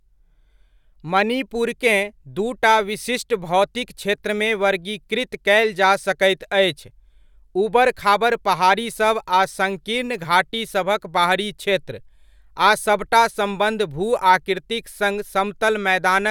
मणिपुरकेँ दूटा विशिष्ट भौतिक क्षेत्रमे वर्गीकृत कयल जा सकैत अछि, ऊबड़ खाबड़ पहाड़ीसभ आ सङ्कीर्ण घाटीसभक बाहरी क्षेत्र, आ सभटा सम्बद्ध भू आकृतिक सङ्ग समतल मैदानक